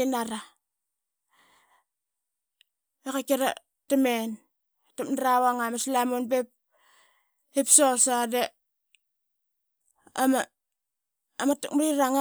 nara i qaitki ramen. Tatakmat nara vang ama slamun be sosa de ama takmrirang